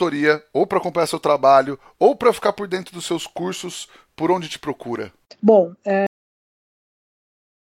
consultoria, ou para acompanhar seu trabalho, ou para ficar por dentro dos seus cursos, por onde te procura? Bom, uh, eu